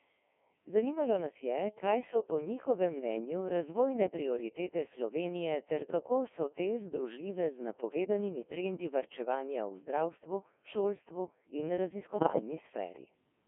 Zanimalo nas je, kaj so po njihovem mnenju razvojne prioritete Slovenije ter kako so te združljive z napovedanimi trendi varčevanja v zdravstvu, šolstvu in raziskovalni sferi.